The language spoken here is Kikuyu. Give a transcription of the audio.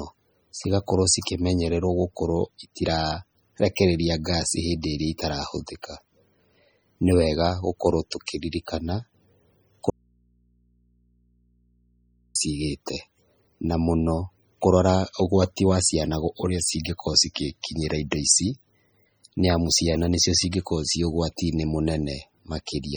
cigakorwo cikĩmenyererwo gũkorwo ĩtirarekereria ngaci hĩndĩĩrĩa itarahũthika. Nĩwega gũkorwo tũkĩririkana tũcigĩte na mũno kũrora ũgwati wa ciana gũkorwo ũrĩa cingĩkorwo cigĩkinyĩra indo ici. Nĩamũ ciana nĩcio cingĩkorwo ciugwati-inĩ mũno mũnene makĩria.